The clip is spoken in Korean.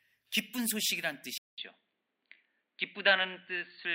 기쁜 소식이란 뜻이죠. 기쁘다는 뜻을